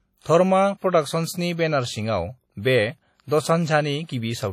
धर्मा प्र'डाक्शन्सनि बेनार सिङाव बे द'सान्झनि गिबि